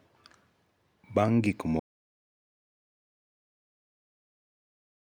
pang gik